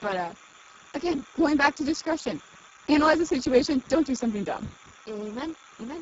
But uh again, going back to discretion. Analyze the situation, don't do something dumb. Amen. Amen.